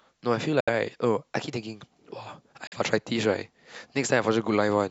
no I feel like right oh I keep thinking !wah! I'm attractive right next time I for sure good life one